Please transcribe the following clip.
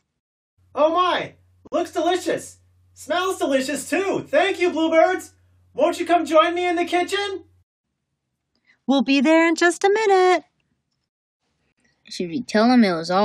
Oh my, looks delicious. Smells delicious too. Thank you, bluebirds. Won't you come join me in the kitchen? We'll be there in just a minute. Should we tell him it was all